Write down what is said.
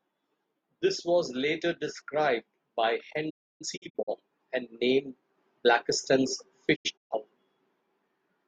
This was later described by Henry Seebohm and named Blakiston's fish owl.